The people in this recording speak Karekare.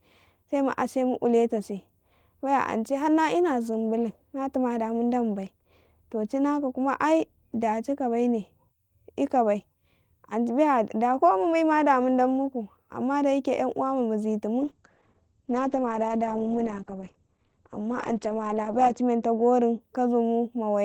he mu ase mu ule tasi baya ance har na ina zumbulum natama da mudan bai to cinaka ka kuma 'yikabai ai dacika baine ikabai ance biya da ko mumuima da da mudankau amma da yake yanuwama mizitimun na tama da damumuna ka bai amma ance mala baya ci menta gorin kazumun ma waye